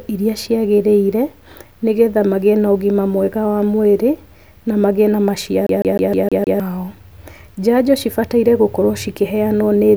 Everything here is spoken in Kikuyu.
iria ciagĩrĩire nĩ getha magĩe na ũgima mwega wa mwĩrĩ na magĩe na maciaro mao. Njanjo cibataire gũkorwo cikĩheanwo nĩ